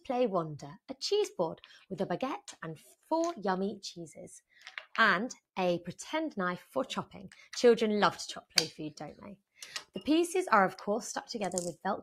play wonder, a cheese board with a baguette and four yummy cheeses, and a pretend knife for chopping. Children love to chop play food, don't they? The pieces are of course stuck together with Velcro